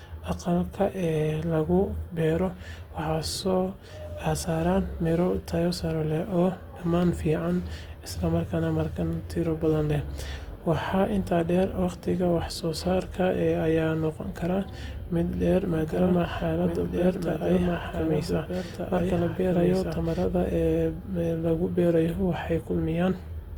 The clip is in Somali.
aqalka lagu beeray waxay soo saaraan miro tayo sare leh, oo dhadhan fiican leh isla markaana tiro badan. Waxaa intaa dheer, waqtiga wax soo saarka ayaa noqon kara mid dheer maadaama xaaladaha beerta la xakameynayo. Marka la barbardhigo, tamaandhada bannaanka lagu beero waxay la kulmaan caqabado